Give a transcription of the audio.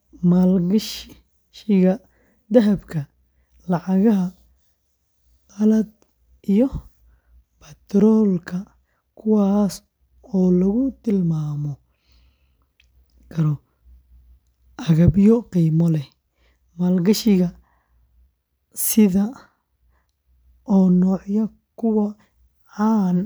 maalgashiga dahabka, lacagaha qalaad iyo batroolka kuwaas oo lagu tilmaami karo agabyo qiimo leh, maalgashiga fintech-ka oo noqday kuwo caan